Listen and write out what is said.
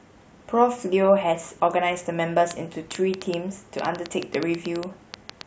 Prof Leo has organised the members into three teams to undertake the review